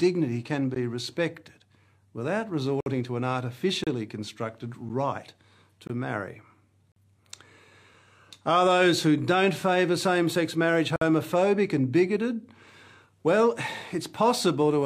dignity can be respected without resorting to an artificially constructed right to marry. Are those who don't favour same sex marriage homophobic and bigoted? Well, it's possible to